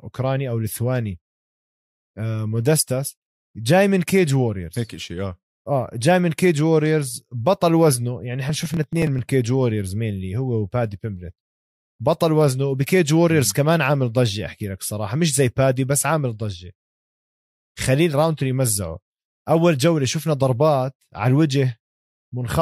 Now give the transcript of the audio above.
اوكراني او لثواني آه، مودستاس جاي من كيج ووريرز هيك شيء اه اه جاي من كيج ووريرز بطل وزنه يعني احنا شفنا اثنين من كيج ووريرز مينلي هو وبادي بيمبلت بطل وزنه وبكيج ووريرز كمان عامل ضجه احكي لك صراحه مش زي بادي بس عامل ضجه خليل راونتري مزعه اول جوله شفنا ضربات على الوجه منخاره